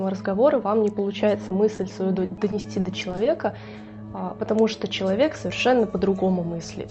разговора, вам не получается мысль свою донести до человека, а, потому что человек совершенно по-другому мыслит.